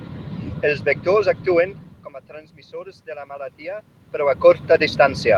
Els vectors actuen com a transmissors de la malaltia però a curta distància.